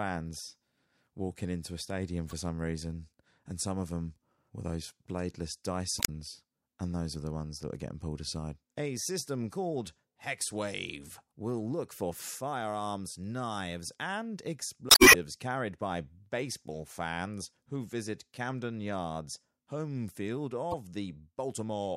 fans walking into a stadium for some reason, and some of them were those bladeless Dyson ones, and those are the ones that are getting pulled aside. A system called Hexwave will look for firearms, knives, and explosives carried by baseball fans who visit Camden Yards, home field of the Baltimore